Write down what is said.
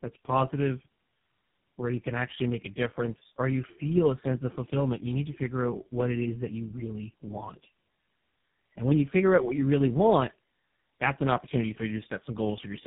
that's positive where you can actually make a difference or you feel a sense of fulfillment, you need to figure out what it is that you really want. And when you figure out what you really want, that's an opportunity for you to set some goals for